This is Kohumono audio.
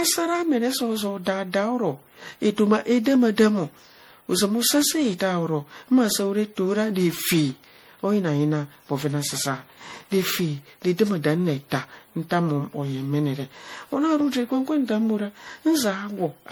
ase ara mee re sọ xọ das daa aro etoma adaa madam o. izama osaa sạạ itaa oro maa saa ora eto ora refe oyina yina bhoven asasa. refe redamadaamretaa nta mom oyemene re ona ru. hothete kwa taa ora nzia agwo